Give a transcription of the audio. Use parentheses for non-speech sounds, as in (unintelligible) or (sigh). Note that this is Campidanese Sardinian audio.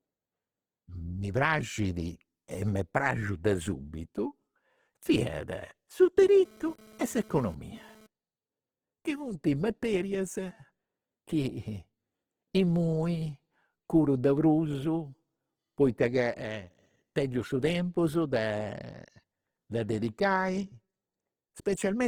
mi praxit e m'est praxiu de subitu, fiat su diritu e s'economia, chi funt materias (unintelligible) curu de prus, poita ca tengiu su tempus de de dedicai. Specialmenti